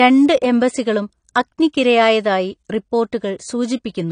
രണ്ട് എംബസികളും അഗ്നിക്കിരയായതായി റിപ്പോർട്ടുകൾ സൂചിപ്പിക്കുന്നു.